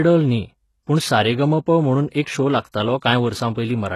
idol न्ही, पूण सारेगमप म्हुणून एक शो लागतालो कांय वर्सांपयलीं मराठींत